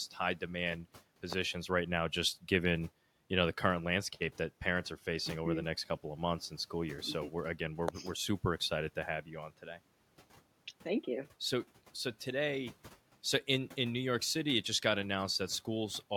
high demand positions right now, just given you know the current landscape that parents are facing over mm-hmm. the next couple of months and school year. So mm-hmm. we're again we're we're super excited to have you on today. Thank you. So so today so in, in New York City, it just got announced that schools